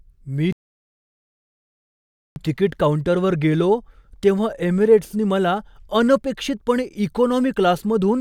मी ticket काऊंटरवर गेलो तेव्हा एमिरेट्सने मला अनपेक्षितपणे इकॉनॉमी क्लासमधून